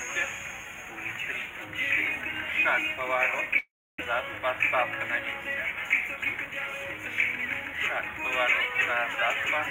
месте. Шаг, поворот, назад, подставка на месте. Шаг, поворот, назад, подставка